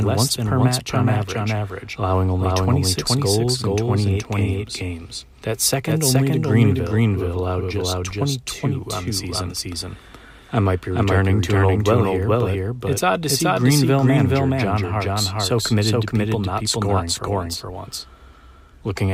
less than once per match on average, allowing only 26 goals in 28 games. That's second only to Greenville, who have allowed just 22 on the season. I might be returning to an old well here, but it's odd to see Greenville manager John Harkes so committed to people not scoring for once.